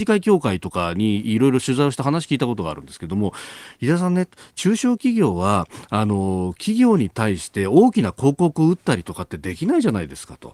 会協会とかにいろいろ取材をして話聞いたことがあるんですけども井田さんね中小企業はあの企業に対して大きな広告を打ったりとかってできないじゃないですかと